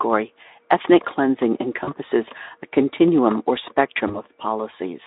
ethnic cleansing encompasses a continuum or spectrum of policies.